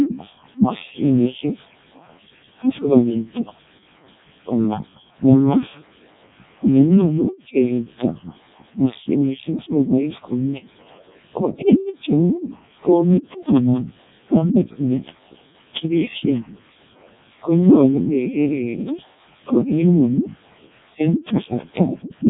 mashinisiek asikobit komangemak Ole nyolu keripto mashinisiek asi kobois komie ko en cheu bomit Anan pumbit ne kibisyen ko nyolu keger kele kakiun en kasarta